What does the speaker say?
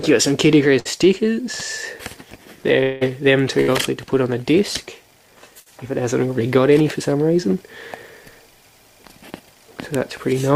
You got some Kid Icarus stickers. They're them two obviously to put on the disc if it hasn't already got any for some reason. So that's pretty